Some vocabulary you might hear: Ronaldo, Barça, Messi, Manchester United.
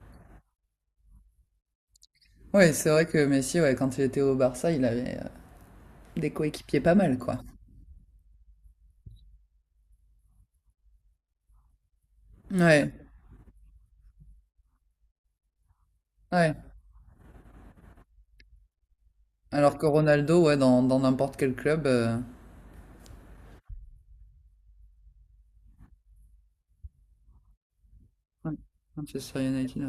Ouais, c'est vrai que Messi, ouais, quand il était au Barça, il avait euh, des coéquipiers pas mal, quoi. Ouais. Ouais. Alors que Ronaldo, ouais, dans dans n'importe quel club, euh, ouais. Manchester United,